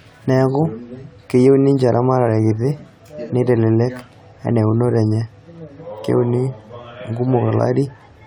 Neeku, keyieu ninche eramatare kiti neitelelek ena eunoto enye. Keunoi nkumok tolari